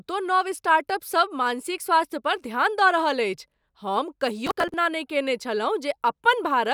नव स्टार्टअप सभ मानसिक स्वास्थ्य पर ध्यान दऽ रहल अछि! हम कहियो कल्पनो नहि कयने छलहुँ जे अपन भारत